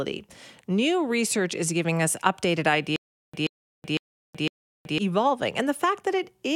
New research is giving us updated ideas evolving, and the fact that it